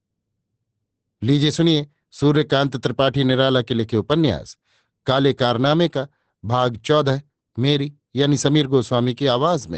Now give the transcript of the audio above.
लीजिए सुनिए सूर्यकांत त्रिपाठी निराला के लिखे उपन्यास काले कारनामे का भाग चौदह मेरी यानी समीर गोस्वामी की आवाज में